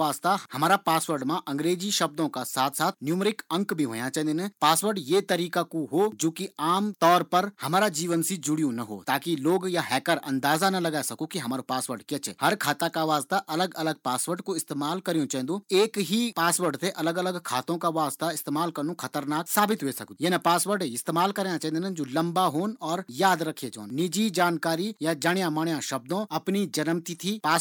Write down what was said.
वास्ता हमारा पासवर्ड मा अंग्रेजी शब्दों का साथ नुमेरिक भी होंया चैन्दिन। पासवर्ड यी तरीका कू हो जू कि आमतौर पर हमारा जीवन से जुड़यु ना हो ताकी लोग या हैकर अंदाजा ना लगे सको कि हमारु पासवर्ड क्या च। हर खाता का वास्ता अलग अलग पासवर्ड कू इस्तेमाल करियूँ चैन्दू। एक ही पासवर्ड अलग अलग खातों का वास्ता इस्तेमाल करनू खतरनाक साबित ह्वे सकदू। इना पासवर्ड इस्तेमाल करियां चैन्दीन जू लम्बा होन और याद रखै जौन। निजी जानकारियों, जाणियां पछाणियां शब्दों, अपणी जन्मतिथि